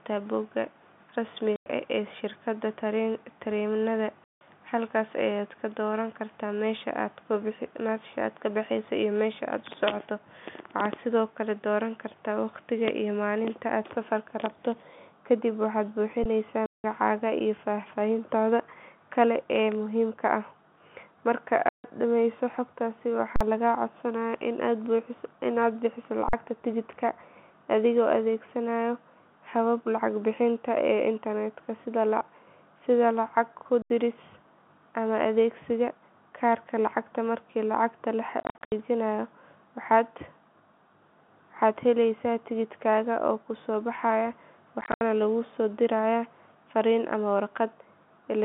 kartaa bogga rasmiga ah ee shirkadda tareennada halkaas ayaad ka dooran kartaa meesha aad ka baxeyso iyo meesha aad u socoto waxaad sidoo kale dooran kartaa waqtiga iyo maalinta aad safarka rabto kadib waxaad buuxinaysaa magacaaga iyo faahfaahinta kale ee muhiimka ah marka dhamayso xogtaas waxaa lagaa codsanayaa in aad bixiso lacagta tigidhka adigoo adeegsanaya hababka lacag bixinta ee internetka sida lacag ku diris ama adeegsiga kaarka lacagta markii lacagta la xaqiijiyo waxaad helaysaa tigidhkaaga oo kuusoo baxaya waxaana laguusoo dirayaa farriin ama warqad